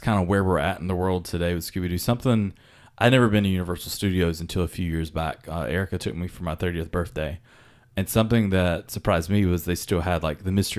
kind of where we're at in the world today with Scooby Doo. Something I'd never been to Universal Studios until a few years back. Uh, Erica took me for my 30th birthday. And something that surprised me was they still had like the Mystery